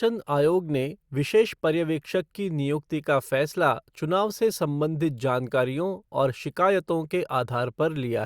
आयोग ने विशेष पर्यवेक्षक की निुयक्ति का फैसला चुनाव से संबधित जानकारियों और शिकायतों के आधार पर लिया